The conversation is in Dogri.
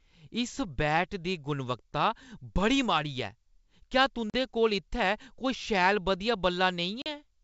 इस बैट दी गुणवत्ता बड़ी माड़ी ऐ। क्या तुंʼदे कोल इत्थै कोई शैल बधिया बल्ला नेईं है?